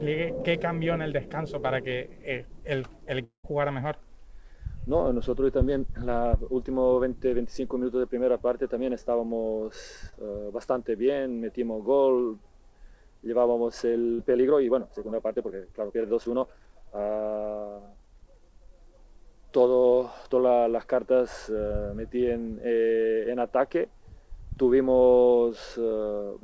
despliegue. ¿Qué cambió en el descanso para que el, el equipo jugara mejor? No, nosotros también, los últimos 20-25 minutos de primera parte también estábamos eh, bastante bien, metimos gol, llevábamos el peligro y bueno, segunda parte porque claro, pierde 2-1. Ah, todas las cartas eh, metí eh, en, ataque. Tuvimos eh,